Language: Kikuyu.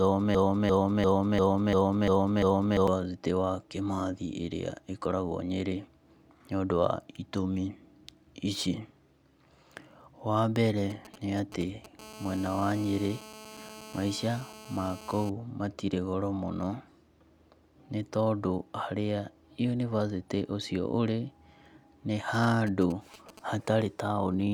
cigĩthomera yunibacĩtĩ wa Kĩmathi ĩrĩa ĩkoragwo Nyĩrĩ nĩũndũ wa itũmi ici. Wambere nĩ atĩ mwena wa Nyĩrĩ, maica ma kũu matirĩ goro mũno nĩtondũ harĩa yunibacĩtĩ ũcio ũrĩ, nĩ handũ hatarĩ taũni-inĩ